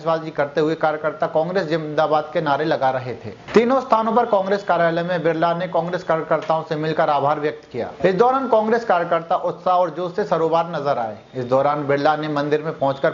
आतिशबाजी करते हुए कार्यकर्ता कांग्रेस जिंदाबाद के नारे लगा रहे थे तीनों स्थानों पर कांग्रेस कार्यालय में बिरला ने कांग्रेस कार्यकर्ताओं से मिलकर आभार व्यक्त किया इस दौरान कांग्रेस कार्यकर्ता उत्साह और जोश से सरोवर नजर आए इस दौरान बिरला ने मंदिर में पहुंचकर